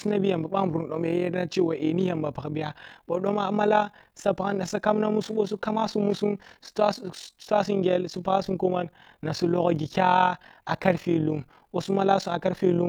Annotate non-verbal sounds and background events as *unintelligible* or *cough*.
bongsinabi yamba ъamburum dom ya yerra chewa ni ya mba pagbiya, ъo dom a mala sa kamna musu ъo su kamasu usu *unintelligible* su tua sum ngel su pagasum koman, na su logo gi kya a karfe lumbo sumala sum a karfe lum